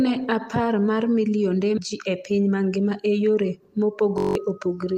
ne apar mar milionde jii e piny mangima e yore mopogore opogore